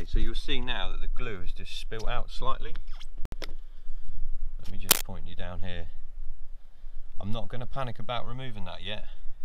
so you'll see now that the glue has just spilt out slightly. Let me just point you down here. I'm not going to panic about removing that yet,